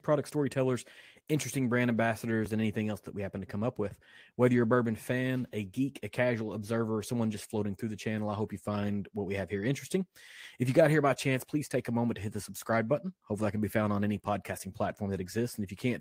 product storytellers, interesting brand ambassadors, and anything else that we happen to come up with. Whether you're a bourbon fan, a geek, a casual observer, someone just floating through the channel, I hope you find what we have here interesting. If you got here by chance, please take a moment to hit the subscribe button. Hopefully, I can be found on any podcasting platform that exists. And if you can't